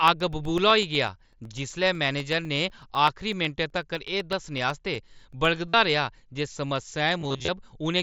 अग्गबबूला होई गेआ जिसलै मैनेजर ने आखरी मिंटै तक्कर एह् दस्सने आस्तै बलगदा रेहा जे समस्याएं मूजब उʼनें